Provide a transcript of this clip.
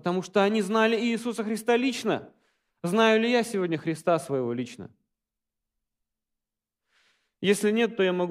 потому что они знали Иисуса Христа лично. Знаю ли я сегодня Христа своего лично? Если нет, то я могу